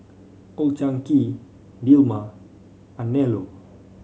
Old Chang Kee Dilmah Anello